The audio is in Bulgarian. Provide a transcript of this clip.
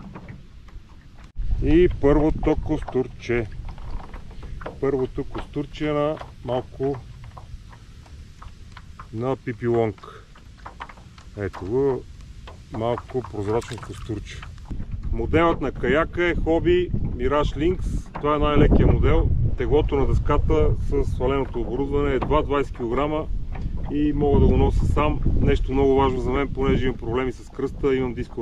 И първото костурче. Първото костурче е на малко на пипилонг. Ето го, малко прозрачно костурче. Моделът на каяка е Hobby Mirage Lynx. Това е най-лекия модел. Теглото на дъската с сваленото оборудване е 2-20 кг и мога да го нося сам. Нещо много важно за мен, понеже имам проблеми с кръста, имам дискова